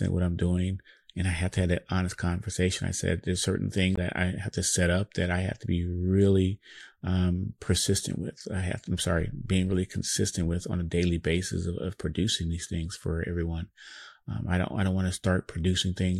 with what I'm doing? And I had to have that honest conversation. I said, there's certain things I, I have to set up that I have to be really um, persistent with. I have to, I'm sorry, being really consistent with on a daily basis of, of producing these things for everyone. Um, I don't, I don't want to start producing things